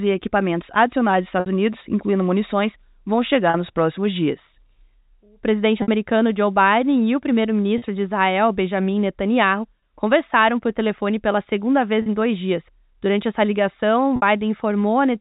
e equipamentos adicionais dos Estados Unidos, incluindo munições, vão chegar nos próximos dias. O presidente americano Joe Biden e o primeiro-ministro de Israel, Benjamin Netanyahu, conversaram por telefone pela segunda vez em dois dias. Durante essa ligação, Biden informou a